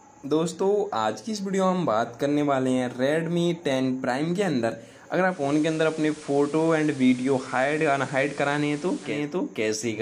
दोस्तों आज की इस वीडियो में हम बात करने वाले हैं रेडमी टेन प्राइम के अंदर अगर आपको अपने फ़ोन के अंदर अपने photo and video hide unhide कराने हैं तो कैसे